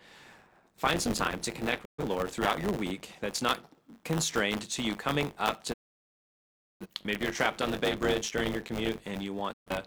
find some time to connect Lord throughout your week that's not constrained to you coming up to Maybe you're trapped on the Bay Bridge during your commute and you want to